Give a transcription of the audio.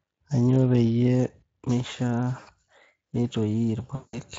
kainyioo peyie meishiaa neitoyi irr`paek